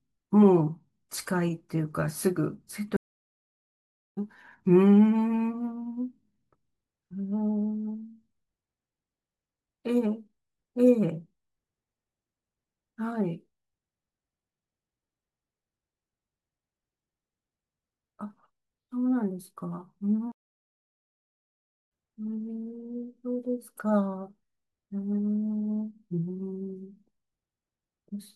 もう、近いっていうか、すぐ、セットうーん。うーんええ、ええ、はい。あ、そうなんですか。うーん。うーん、そうですか。うーん、うーん。